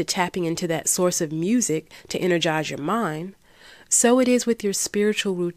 tapping into that source of music to energize your mind. So it is with your spiritual